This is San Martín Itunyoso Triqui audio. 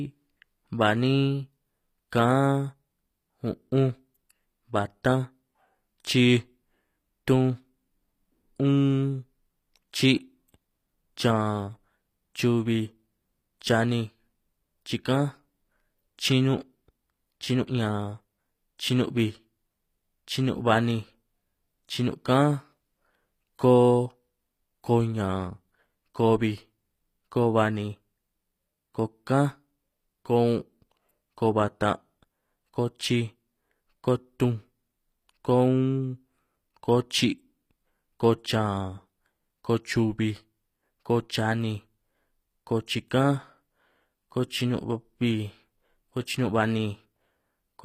ba'nin, kaan, un'unj. batanj, chij, tunj, 'un, chi', chan, chubij, chaninj, chikaanj, chinun', chinun ñan, chinun bij, chinun' ba'ninj, chinun' kaanj, ko, ko ñan, ko bij, ko ba'ninj, ko kaanj, ko un', ko batan', ko chij, ko tunj, ko uun, ko chi', ko chan, ko chubij, ko cha'ninj, ko chikaanj, ko chinun' bij, ko yinun' baninj, ko